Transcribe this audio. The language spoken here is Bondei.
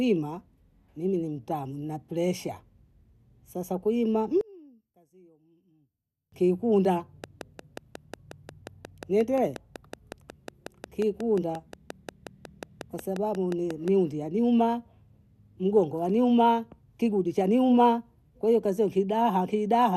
kuima mimi ni mtaa nina presha, sasa kuima kazi iyo kinkunda, niite kikunda, kwa sababu ni mundia muma. mgongo waniuma, kigudu chaniuma, kwahio kaziyo kidaha kidaha